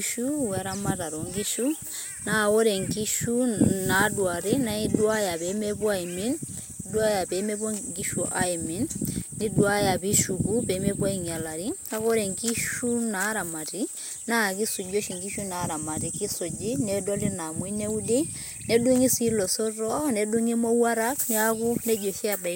onkishu weramatare onkishu, naa ore nkishu naduari na iduaya pemepuo aimin, duaya pemepuo nkishu aimin. Niduaya pishuku pemepuo ainyalari. Neeku ore nkishu naramati, na kisuji oshi nkishu naramati. Ekisuji nedoli naamoi neudi, nedung'i si ilosotoo, nedung'i mowuarak, neeku nejia oshi